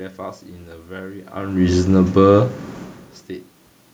left us in a very unreasonable state